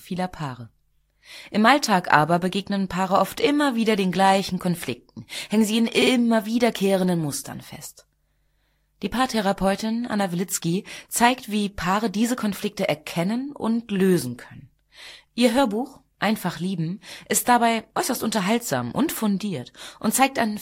vieler Paare. Im Alltag aber begegnen Paare oft immer wieder den gleichen Konflikten, hängen sie in immer wiederkehrenden Mustern fest. Die Paartherapeutin Anna Wilitzki zeigt, wie Paare diese Konflikte erkennen und lösen können. Ihr Hörbuch Einfach lieben ist dabei äußerst unterhaltsam und fundiert und zeigt an